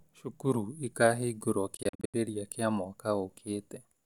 Cukuru ĩkahingũrũo kĩambĩrĩria kĩa mwaka ũũkĩte